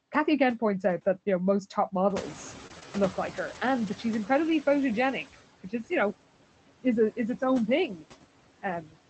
Cathy again points out that, you know, most top models look like her and that she's incredibly photogenic, which is, you know, is a, is its own thing. Um,